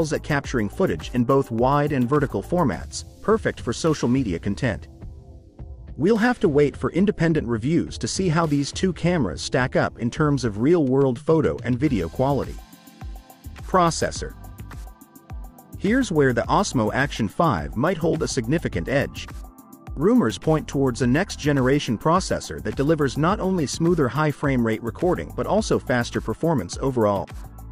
at capturing footage in both wide and vertical formats, perfect for social media content. We'll have to wait for independent reviews to see how these two cameras stack up in terms of real-world photo and video quality. Processor Here's where the Osmo Action 5 might hold a significant edge, Rumors point towards a next-generation processor that delivers not only smoother high frame rate recording but also faster performance overall.